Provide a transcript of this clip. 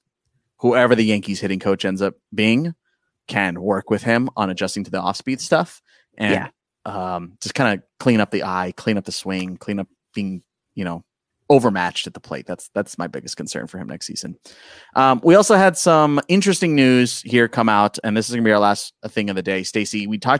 whoever the Yankees hitting coach ends up being can work with him on adjusting to the off speed stuff and yeah. um, just kind of clean up the eye, clean up the swing, clean up being, you know, overmatched at the plate. That's that's my biggest concern for him next season. Um, we also had some interesting news here come out, and this is going to be our last uh, thing of the day. Stacey, we talked